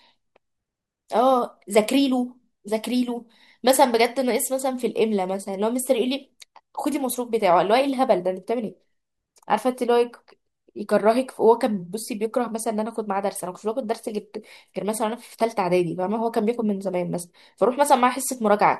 اه ذاكري له ذاكري له مثلا بجد ناقص مثلا في الاملا مثلا اللي هو مستر يقول لي خدي المصروف بتاعه اللي هو ايه الهبل ده انت بتعمل ايه عارفه انت اللي هو يك- يكرهك هو كان بصي بيكره مثلا ان انا اخد معاه درس انا كنت باخد درس غير غير مثلا انا في ثالثه اعدادي فاهمه هو كان بياخد من زمان مثلا فاروح مثلا معاه حصه مراجعه